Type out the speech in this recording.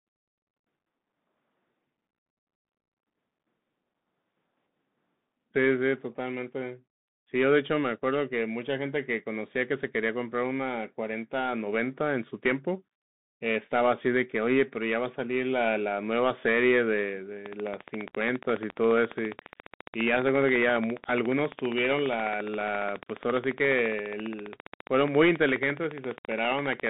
Sí, sí, totalmente. Sí, yo de hecho me acuerdo que mucha gente que conocía que se quería comprar una cuarenta noventa en su tiempo, eh, estaba así de que, oye, pero ya va a salir la, la nueva serie de, de las 50 y todo eso. Y ya se cuenta que ya mu- algunos tuvieron la, la, pues ahora sí que el- fueron muy inteligentes y se esperaron a que